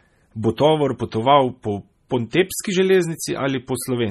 Bo tovor potoval po pontebski železnici ali po slovenski?